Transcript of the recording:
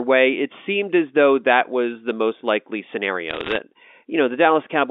underway, it seemed as though that was the most likely scenario that, you know, the Dallas Cowboys